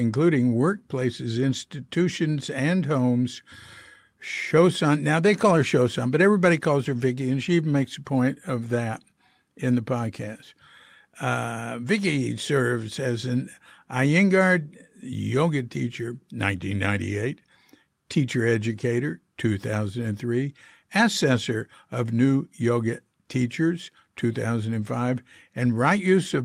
including workplaces, institutions, and homes, Shosan, now they call her Shosan, but everybody calls her Vicky, and she even makes a point of that in the podcast uh, Vicky serves as an Iyengar yoga teacher, 1998, teacher educator, 2003, assessor of new yoga teachers, 2005, and right use of